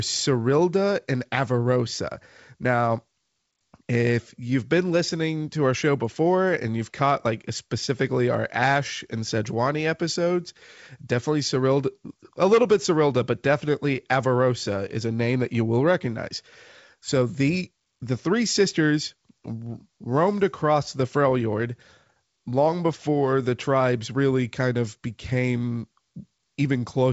Serylda and Avarosa. Now, if you've been listening to our show before and you've caught like specifically our Ashe and Sejuani episodes, definitely Serylda, a little bit Serylda, but definitely Avarosa is a name that you will recognize. So the the three sisters roamed across the Freljord long before the tribes really kind of became even close